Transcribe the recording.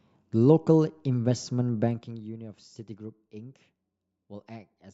the local investment banking unit of Citigroup Inc will act as